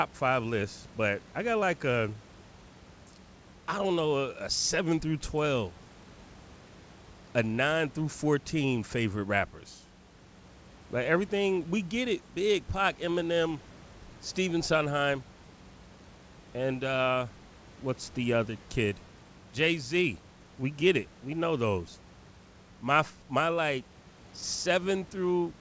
five list, but I got like a, I don't know, a, a seven through twelve, a nine through fourteen favorite rappers. Like everything, we get it. Big Pac, Eminem, Stephen Sondheim, and uh, what's the other kid? Jay Z. We get it. We know those. My my like seven through